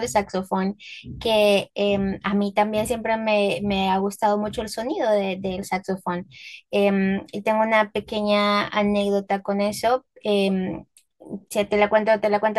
el saxofón, que em, a mí también siempre me, me ha gustado mucho el sonido de- del saxofón. Em, y tengo una pequeña anécdota con eso. em, se- te la cuento, te la cuento